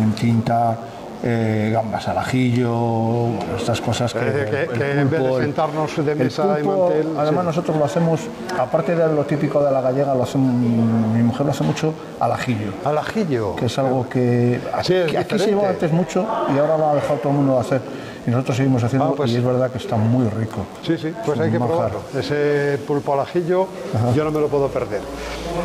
en tinta, eh, gambas al ajillo, estas cosas que, eh, en vez de sentarnos de mesa y mantel... Además nosotros lo hacemos, aparte de lo típico de la gallega, lo hace mi mujer lo hace mucho al ajillo. Al ajillo. Que es algo que, que aquí se llevaba antes mucho y ahora lo ha dejado todo el mundo hacer y nosotros seguimos haciendo ah, pues y es verdad que está muy rico. Sí, sí, pues hay que probarlo. Ese pulpo al ajillo yo no me lo puedo perder.